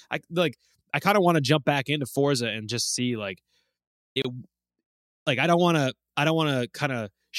I like I kind of want to jump back into Forza and just see like it like I don't want to I don't want to kind of